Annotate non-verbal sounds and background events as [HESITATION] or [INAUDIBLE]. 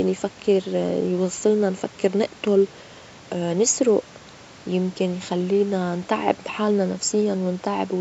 يفكّر يوصّلنا نفكّر نأتُل، [HESITATION] نسرُئ، يمكن يخلّينا نتعّب حالنا نفسيّاً ونتعّب